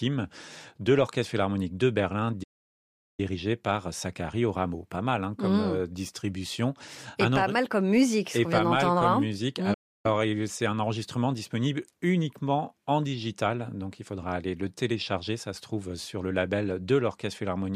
Kim, de l'Orchestre Philharmonique de Berlin, dirigé par Sakari Oramo. Pas mal hein, comme mm. euh, distribution. Et pas mal comme musique, ce Et pas mal comme hein. musique. Mm. Alors, c'est un enregistrement disponible uniquement en digital. Donc il faudra aller le télécharger. Ça se trouve sur le label de l'Orchestre Philharmonique